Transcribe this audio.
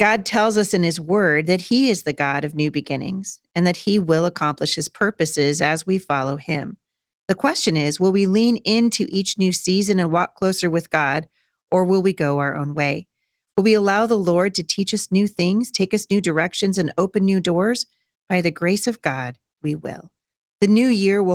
God tells us in his word that he is the God of new beginnings and that he will accomplish his purposes as we follow him. The question is will we lean into each new season and walk closer with God, or will we go our own way? Will we allow the Lord to teach us new things, take us new directions, and open new doors? By the grace of God, we will. The new year will